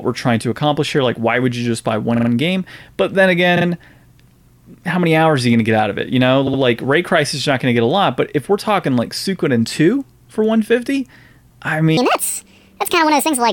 we're trying to accomplish here. Like, why would you just buy one game? But then again. How many hours are you going to get out of it? You know, like RayCrisis is not going to get a lot, but if we're talking like Suikoden 2, for 150 I mean, that's that's kind of one of those things like,